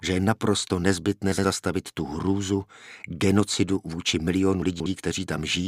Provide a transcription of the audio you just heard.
že je naprosto nezbytné zastavit tu hrůzu, genocidu vůči milionu lidí, kteří tam žijí,